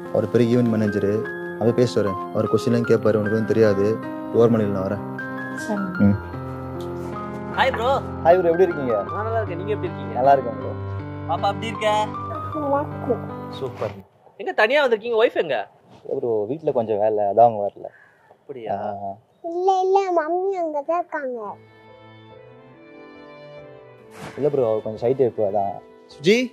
அவர் பெரிய event manager அவர் பேசுவார் அவர் கொஸ்டின்லாம் கேட்பாரு உனக்கு வந்து தெரியாது ஓர் மணியில் நான் வரேன் ம் ஹாய் ப்ரோ ஹாய் ப்ரோ எப்படி இருக்கீங்க நான் நல்லா இருக்கேன் நீங்க எப்படி இருக்கீங்க நல்லா இருக்கேன் ப்ரோ பாப்பா எப்படி இருக்க சூப்பர் எங்க தனியா வந்திருக்கீங்க ஒய்ஃப் எங்க ப்ரோ வீட்ல கொஞ்சம் வேலை அதான் அவங்க வரல அப்படியா இல்ல இல்ல மம்மி அங்க தான் இருக்காங்க இல்ல ப்ரோ கொஞ்சம் சைட் இருப்பு அதான் சுஜி